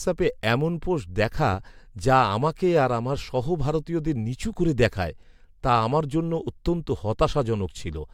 হোয়াটসঅ্যাপে এমন পোস্ট দেখা যা আমাকে আর আমার সহ ভারতীয়দের নিচু করে দেখায়, তা আমার জন্য অত্যন্ত হতাশাজনক ছিল।